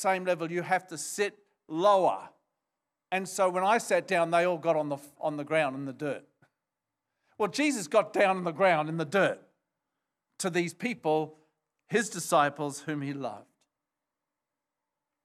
same level. You have to sit lower. And so when I sat down, they all got on the, on the ground in the dirt. Well, Jesus got down on the ground in the dirt to these people, his disciples, whom he loved.